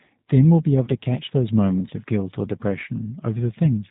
then we'll be able to catch those moments of guilt or depression over the things that